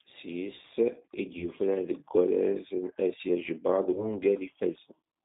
s yis-s i d-yufrar deg warraz n Asya Ǧebbar n wungal ifazzen.